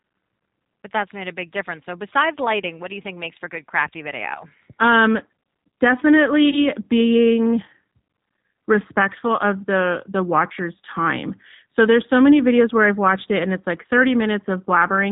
But that's made a big difference. So besides lighting, what do you think makes for good crafty video? Um definitely being respectful of the the watcher's time. So there's so many videos where I've watched it and it's like 30 minutes of blabbering